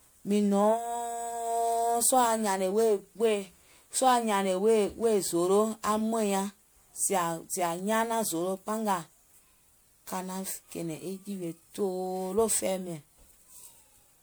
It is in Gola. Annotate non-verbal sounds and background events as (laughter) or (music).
mìŋ nɔ̀ɔɔɔŋ sɔɔ̀ aŋ nyàànè wèè (unintelligible) zòòlo, aŋ mɔ̀ìŋ nyaŋ, sèè àŋ nyaanàŋ zòòlo pangàà, ka naàŋ kɛ̀ɛ̀nɛ̀ŋ e jìwiè tòòloò e fɛɛ̀ miìŋ.